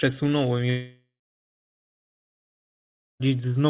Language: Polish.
"Przesunąłem ją doprowadzić znowu